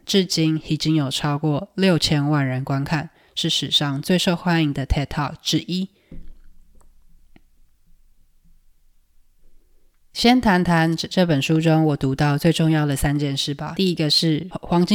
至今已经有超过六千万人观看，是史上最受欢迎的 TED Talk 之一。先谈谈这本书中我读到最重要的三件事吧。第一个是黄金